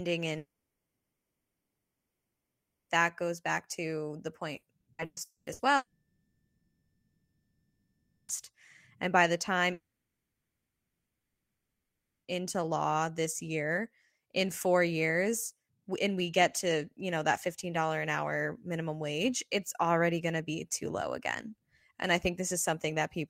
ending in, that goes back to the point I just as well request. And by the time, into law this year, in four years, and we get to you know that $15 an hour minimum wage it's already going to be too low again and i think this is something that